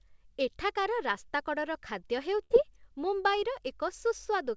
ଏଠାକାର ରାସ୍ତାକଡ଼ର ଖାଦ୍ୟ ହେଉଛି ମୁମ୍ବାଇର ଏକ ସୁସ୍ୱାଦୁ